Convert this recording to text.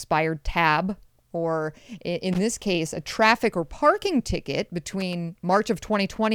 expired tab or in this case, a traffic or parking ticket between March of 2020